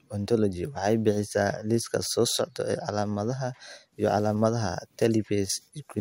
Ontology waxay bixisaa liiska soo socda ee calaamadaha iyo calaamadaha Talipes